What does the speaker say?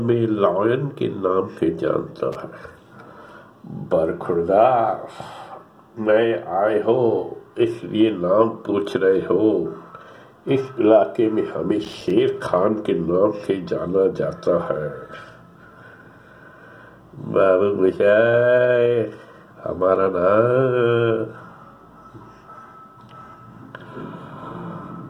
ہمیں لائن کے نام سے جانتا ہے برخرداس میں آئے ہو اس لیے نام پوچھ رہے ہو اس علاقے میں ہمیں شیر خان کے نام سے جانا جاتا ہے بابا مجھے ہمارا نام